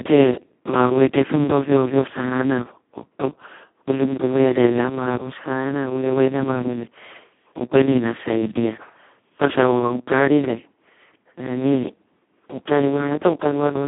kwetre maru etre finndo fyoo fo saana fo kwakutro uli mnndu weelera maru saana. uli wela maru le kwakweli inasaidia. Kwasha wa ukari le nanii ukari waa hata ukari wa dona